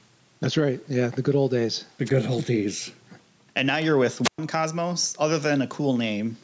That's right. Yeah, the good old days. The good old days. And now you're with 1Kosmos. Other than a cool name,